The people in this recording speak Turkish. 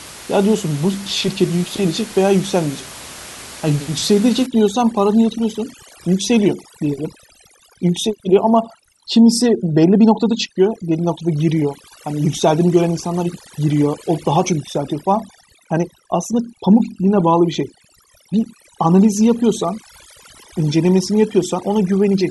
Ya diyorsun bu şirket yükselecek veya yükselmeyecek. Ha, yükselecek diyorsan paranı yatırıyorsun. Yükseliyor diyelim yükseliyor ama kimisi belli bir noktada çıkıyor, belli noktada giriyor. Hani yükseldiğini gören insanlar giriyor, o daha çok yükseltiyor falan. Hani aslında pamuk ipliğine bağlı bir şey. Bir analizi yapıyorsan, incelemesini yapıyorsan ona güveneceksin.